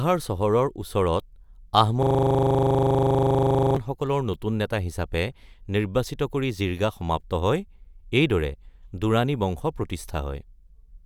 চহৰৰ ওচৰত আহমদ আফগানসকলৰ নতুন নেতা হিচাপে নিৰ্বাচিত কৰি জিৰ্গা সমাপ্ত হয়, এইদৰে দুৰ্ৰানী বংশ প্ৰতিষ্ঠা হয়।